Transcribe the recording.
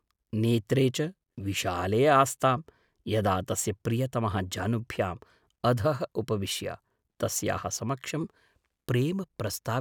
नेत्रे च विशाले आस्तां यदा तस्य प्रियतमः जानुभ्याम् अधः उपविश्य तस्याः समक्षं प्रेम प्रस्तावितवान्।